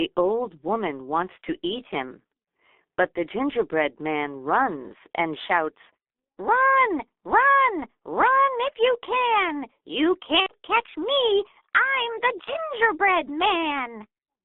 The old woman wants to eat him, but the gingerbread man runs and shouts, Run, run, run if you can! You can't catch me! I'm the gingerbread man!